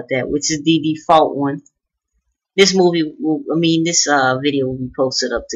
that, which is the default one. This movie, will, I mean, this uh, video will be posted up to